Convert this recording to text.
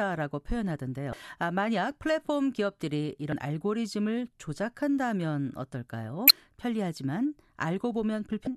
탄다라고 표현하던데요. 아, 만약 플랫폼 기업들이 이런 알고리즘을 조작한다면 어떨까요? 편리하지만 알고 보면 불편한